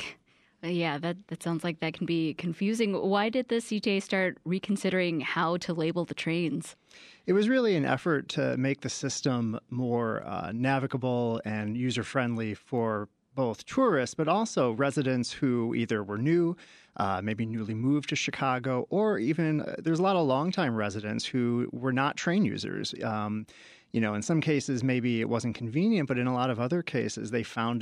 yeah, that, that sounds like that can be confusing. Why did the CTA start reconsidering how to label the trains? It was really an effort to make the system more uh, navigable and user friendly for both tourists, but also residents who either were new, uh, maybe newly moved to Chicago, or even uh, there's a lot of longtime residents who were not train users. Um, you know, in some cases, maybe it wasn't convenient, but in a lot of other cases, they found